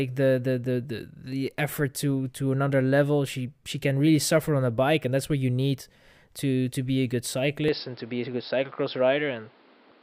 take the, the, the, the, the effort to, to another level. She she can really suffer on a bike, and that's what you need to to be a good cyclist and to be a good cyclocross rider. And